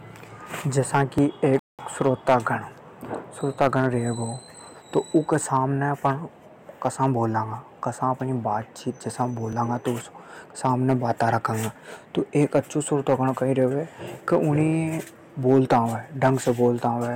श्रोतागण। जसा एक श्रोतागण रेगो तो ऊके सामने कसा बोलांगा। ऊके सामने बाता रखांगा।